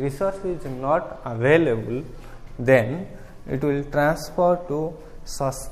resource is not available then it will transfer to suspend